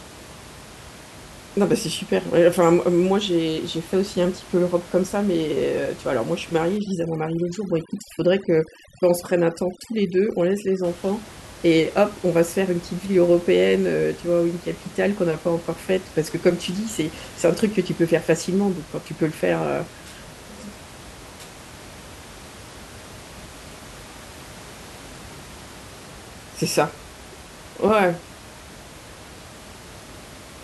Non, bah, c'est super. Ouais, Enfin, m- moi, j'ai, j'ai fait aussi un petit peu l'Europe comme ça, mais euh, tu vois, alors moi, je suis mariée, je disais à mon mari l'autre jour, bon, écoute, il faudrait que, tu vois, on se prenne un temps tous les deux, on laisse les enfants, et hop, on va se faire une petite ville européenne, euh, tu vois, ou une capitale qu'on n'a pas encore faite, parce que comme tu dis, c'est, c'est un truc que tu peux faire facilement, donc quand tu peux le faire, euh, c'est ça. Ouais,